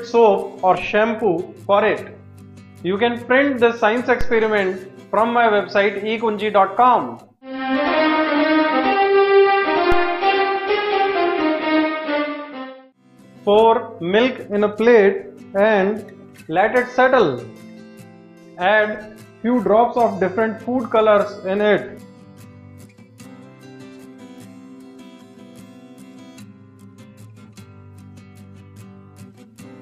soap or shampoo for it. You can print this science experiment from my website ekunji.com. Pour milk in a plate and let it settle. Add few drops of different food colors in it.